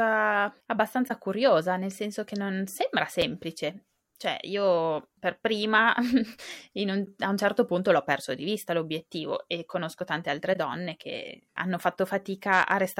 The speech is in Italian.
cosa abbastanza curiosa, nel senso che non sembra semplice cioè, io per prima un, a un certo punto l'ho perso di vista l'obiettivo e conosco tante altre donne che hanno fatto fatica a restare